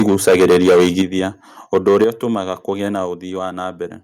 cigucagĩrĩria ũĩgithia ũndĩ ũrĩa ũtũmaga kũgie na ũthii wa nambere